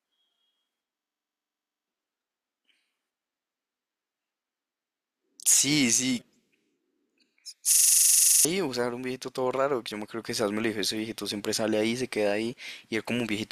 Sí, sí, sí, ahí, o sea, era un viejito todo raro, que yo me creo que Sas me lo dijo, ese viejito siempre sale ahí, se queda ahí, y era como un viejito